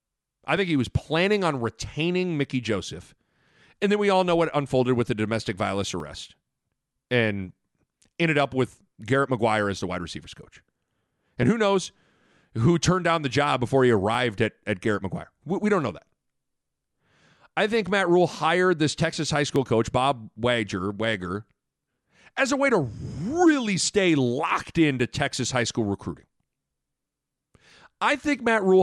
I think he was planning on retaining Mickey Joseph. And then we all know what unfolded with the domestic violence arrest and ended up with Garrett McGuire as the wide receivers coach. And who knows who turned down the job before he arrived at, at Garrett McGuire? We, we don't know that. I think Matt Rhule hired this Texas high school coach, Bob Wager, Wager as a way to really stay locked into Texas high school recruiting. I think Matt Rhule